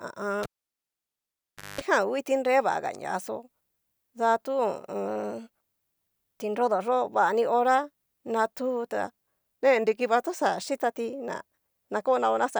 ha a an. kitijan ngu kiti nre vaga ñaxó, datu ho o on. ti nrodo yó vani hora na tu tá, ne nrikiva tá xa xhitati, na na konao xhí xa